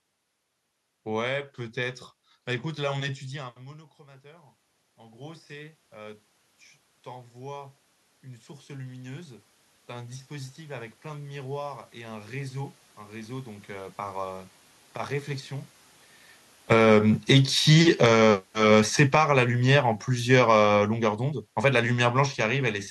Ouais, peut-être. Bah écoute, là, on étudie un monochromateur. En gros, c'est, euh, tu t'envoies une source lumineuse, t'as un dispositif avec plein de miroirs et un réseau, un réseau donc euh, par, euh, par réflexion, euh, et qui euh, euh, sépare la lumière en plusieurs euh, longueurs d'onde. En fait, la lumière blanche qui arrive, elle est